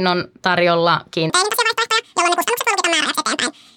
on tarjolla kiinteähintaisia vaihtoehtoja, jolloin ne kustannukset voi lukita määräajaksi eteenpäin.